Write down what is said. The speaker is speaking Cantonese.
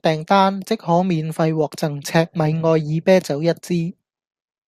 訂單即可免費獲贈赤米愛爾啤酒一支